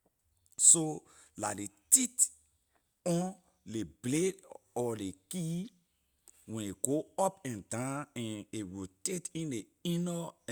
so la ley teeth on ley blade or ley key when a go up and down and a rotate in ley inner